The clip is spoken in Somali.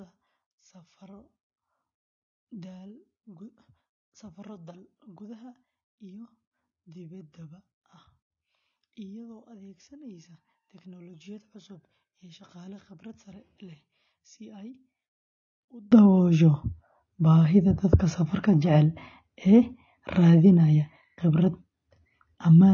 safarro dal gudaha iyo dibedda ah, iyadoo adeegsanaysa tiknoolajiyad cusub iyo shaqaale khibrad sare leh si ay u daboosho baahida dadka safarka jecel ee raadinaya khibrad ammaan